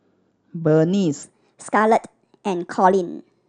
Bernice Scarlet and Colin